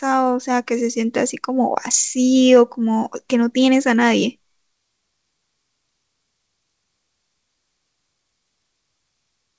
pasado, o sea, que se siente así como vacío, como que no tienes a nadie.